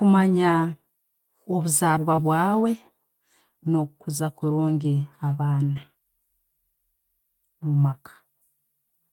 Kumanya obuzarwa bwaawe, no'kukuuza kurungi abaana omumaaka.